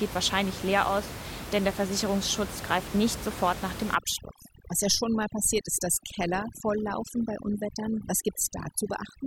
geht wahrscheinlich leer aus, denn der Versicherungsschutz greift nicht sofort nach dem Abschluss. Was ja schon mal passiert ist, dass Keller volllaufen bei Unwettern. Was gibt's da zu beachten?